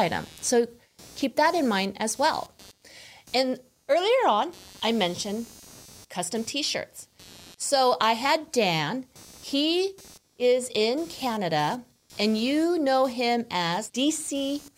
item. So keep that in mind as well. And earlier on, I mentioned custom t-shirts. So I had Dan, he is in Canada and you know him as